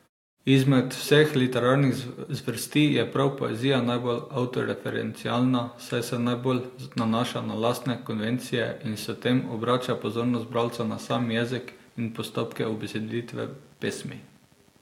Izmed vseh literarnih zvrsti je prav poezija najbolj avtoreferencialna, saj se najbolj nanaša na lastne konvencije in s tem obrača pozornost bralca na sam jezik in postopke ubeseditve pesmi.